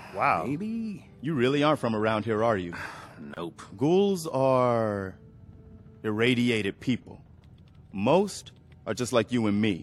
Wow. Maybe? You really aren't from around here, are you? nope. Ghouls are... irradiated people. Most are just like you and me.